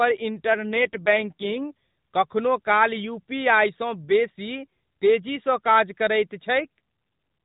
पर internet banking कखनो काल यूपीआईसँ बेसी तेजी स काज करैत छैक?